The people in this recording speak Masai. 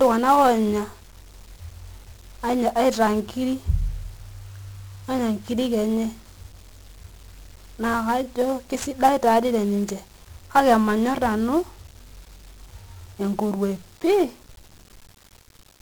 iltunganak onya aitaa inkirik eji naa manyor nanu amu